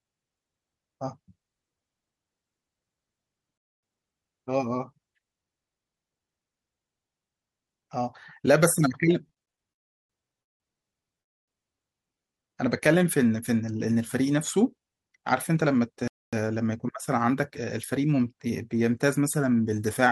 اه اه اه, آه. لا بس انا بتكلم انا بتكلم في ان في ان ال- إن الفريق نفسه عارف انت لما ت... لما يكون مثلا عندك آه، الفريق ممت... بيمتاز مثلا بالدفاع